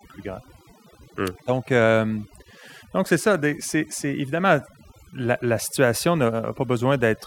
plus grand. Hum. Donc, euh, donc c'est ça. C'est évidemment la, situation n'a pas besoin d'être